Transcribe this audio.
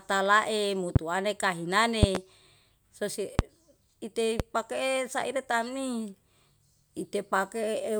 lae mutuwane kahinane sosi itei pake saire tamni. Itei pake eeuwsa